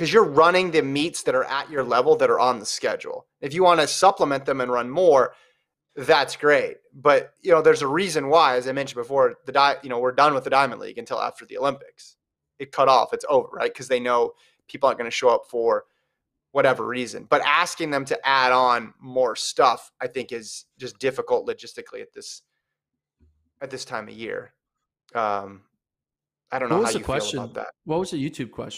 because you're running the meets that are at your level that are on the schedule. If you want to supplement them and run more, that's great. But you know, there's a reason why, as I mentioned before, the diet you know we're done with the Diamond League until after the Olympics. It cut off. It's over, right? Because they know people aren't going to show up for whatever reason. But asking them to add on more stuff, I think, is just difficult logistically at this at this time of year. Um, I don't know what was the question? What was the YouTube question?